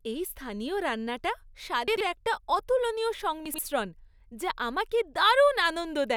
এই স্থানীয় রান্নাটা স্বাদের একটা অতুলনীয় সংমিশ্রণ যা আমাকে দারুণ আনন্দ